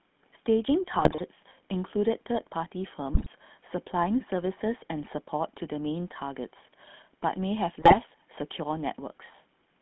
staging targets included third party firms supplying services and support to the main targets but may have less secure networks